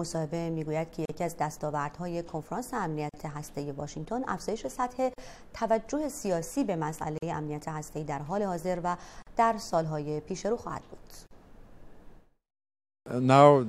مصاحبه میگوید که یکی از دستاوردهای کنفرانس امنیت هسته واشنگتن افزایش سطح توجه سیاسی به مسئله امنیت هسته در حال حاضر و در سالهای رو خواهد بود Now,